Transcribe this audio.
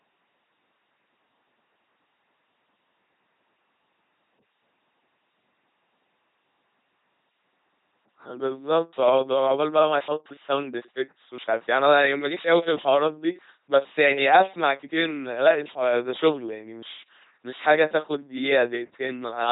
بالظبط اقعد عقبال بقى ما يحط الساوند افكتس مش عارف ايه انا يعني ماليش قوي في الحوارات دي بس يعني اسمع كتير ان لا الحوار ده شغل يعني مش مش حاجة تاخد دقيقة دقيقتين